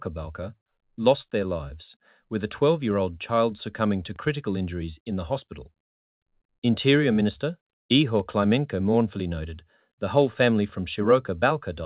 Shirokobalka, lost their lives, with a 12 year old child succumbing to critical injuries in the hospital. Interior Minister Ihor Klimenko mournfully noted, the whole family from Shiroka Balka